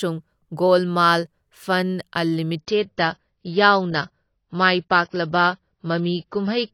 Golmaal Fun Unlimited ꯌꯥꯎꯅ ꯃꯥꯏꯄꯥꯛꯂꯕ ꯃꯃꯤ ꯀꯨꯝꯍꯩ